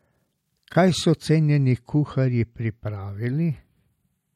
Kaj so cenjeni kuharji pripravili?